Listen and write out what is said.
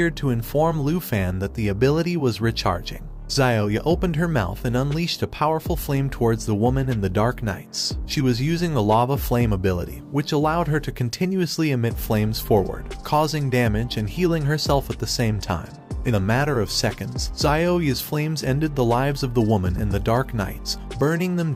to inform Lu Fan that the ability was recharging. Xiaoya opened her mouth and unleashed a powerful flame towards the woman in the Dark Knights. She was using the lava flame ability, which allowed her to continuously emit flames forward, causing damage and healing herself at the same time. In a matter of seconds, Xiaoya's flames ended the lives of the woman and the Dark Knights, burning them